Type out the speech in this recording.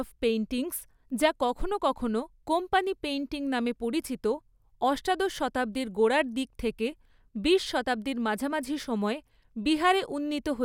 of painting, যা কখনও কখনও 'কোম্পানি পেইন্টিং' নামে পরিচিত, অষ্টাদশ শতাব্দীর গোড়ার দিক থেকে বিশ শতাব্দীর মাঝামাঝি সময়ে বিহারে উন্নীত